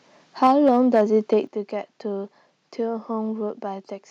How Long Does IT Take to get to Teo Hong Road By